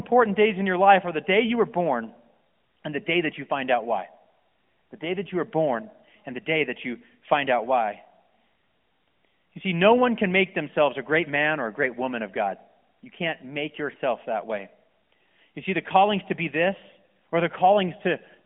important days in your life are the day you were born and the day that you find out why. The day that you were born and the day that you find out why. You see, no one can make themselves a great man or a great woman of God. You can't make yourself that way. You see, the callings to be this or the callings to,